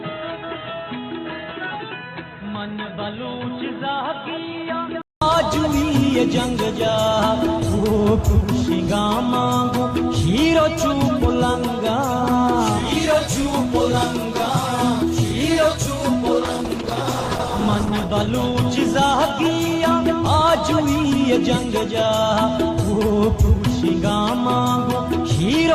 मन बलूच जाकिया आज हुई ये जंग जा वो खुशिगा मांगो शीरो चू पोलंगा शीरो चू पोलंगा शीरो चू पोलंगा मन बलूच जाकिया आज हुई ये जंग जा वो खुशिगा मांगो शीरो